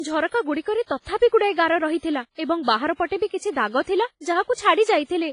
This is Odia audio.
ଝରକା ଗୁଡ଼ିକରେ ତଥାପି ଗୁଡ଼ାଏ ଗାର ରହିଥିଲା, ଏବଂ ବାହାର ପଟେ ବି କିଛି ଦାଗ ଥିଲା ଯାହାକୁ ଛାଡ଼ିଯାଇଥିଲେ।